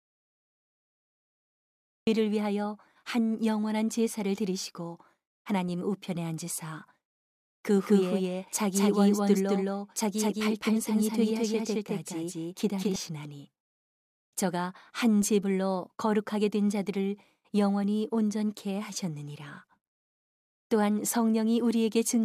죄를 위하여 한 영원한 제사를 드리시고 하나님 우편에 앉으사 그 후에 자기 원수들로 자기 발등상이 되게 하실 때까지 기다리시나니 저가 한 제불로 거룩하게 된 자들을 영원히 온전케 하셨느니라. 또한 성령이 우리에게